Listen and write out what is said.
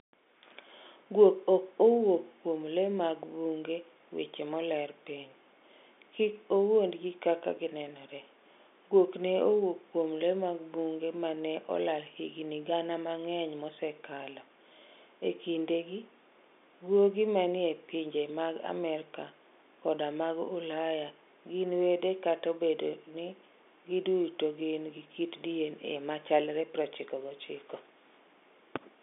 Guok ok owuok kuom le mag bungu weche moler piny, kik owuondi gi kaka ginenre Guok ne owuok kuom le mag bungu ma ne olal higini gana mang'eny mosekalo. E kindegi, guogi manie pinje mag Amerka koda mag Ulaya gin wede kata obedo ni giduto gin gi kit DNA machalre 99.